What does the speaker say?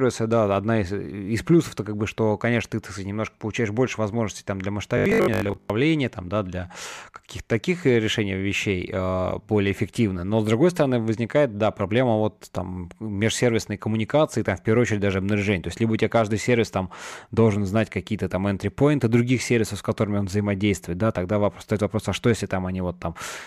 да, одна из, из плюсов-то как бы, что, конечно, ты, так немножко получаешь больше возможностей там для масштабирования, для управления, там, да, для каких-то таких э, решений вещей э, более эффективно. Но, с другой стороны, возникает, да, проблема вот там межсервисной коммуникации, там, в первую очередь, даже обнаружения. То есть, либо у тебя каждый сервис там должен знать какие-то там entry-поинты других сервисов, с которыми он взаимодействует, да, тогда вопрос, стоит вопрос, а что если там они вот там